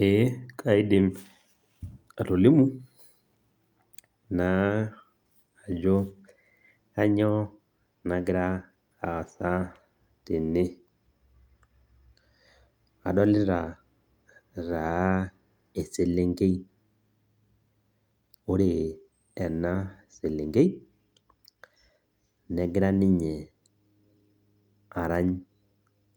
Ee kaidim atolimu ajo kainyio nagira aasa tene. Adolita taa eselenkei , ore enaselenkei negira ninye arany